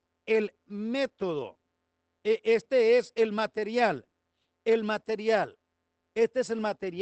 el método, e, este es el material, el material, este es el material